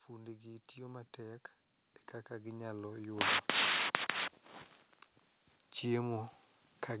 Fundigi tiyo matek ekaka ginyalo yudo chiemo kagidokgo